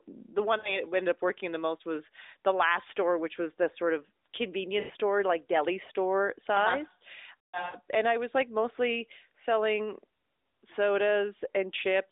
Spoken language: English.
the one ended up working the most was the last store, which was the sort of convenience store, like deli store uh-huh. sized. Uh-huh. Uh, and I was like mostly selling sodas and chips.